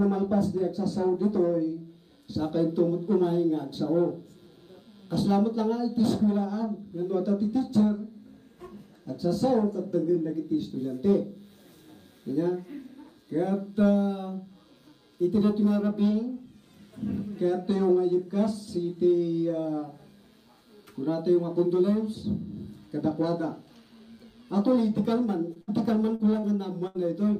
na malpas di sa Saudi to, sa kay tumut umay nga sa o. Kaslamat lang nga itiskulaan, gano'n at teacher, Отсосал он как дагын лаги студенты. Меня kata iti na timarabi kata yung ayukas iti uh, kunata yung condolence kadakwada ato iti kalman iti kalman ko lang naman na ito